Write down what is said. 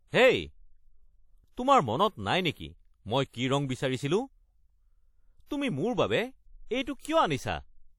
হেই, তোমাৰ মনত নাই নেকি মই কি ৰং বিচাৰিছিলোঁ? তুমি মোৰ বাবে এইটো কিয় আনিছা?